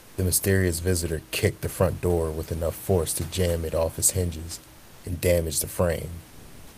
The mysterious visitor kicked the front door with enough force to jam it off its hinges and damage the frame.